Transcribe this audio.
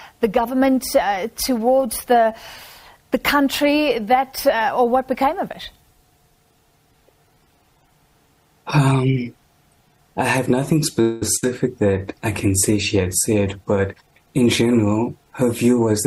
the government uh, towards the, the country that, uh, or what became of it? Um, I have nothing specific that I can say she had said, but in general, her view was